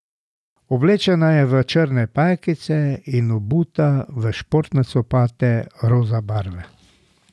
Oblečena je v črne pajkice in obuta v športne copate roza barve.